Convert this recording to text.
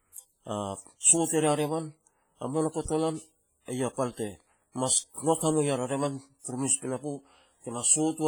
soat o ria revan. A monakotolan eiau a pal te mas ngot hamua er a revan turu mes u pinapo te ma sot wa